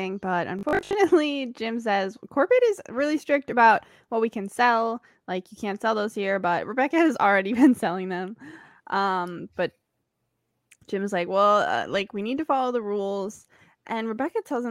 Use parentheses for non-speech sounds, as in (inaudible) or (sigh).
but unfortunately, Jim says corporate is really strict about what we can sell. Like, you can't sell those here, but Rebecca (laughs) has already been selling them. Um, but Jim's like, well, uh, like, we need to follow the rules. And Rebecca tells him,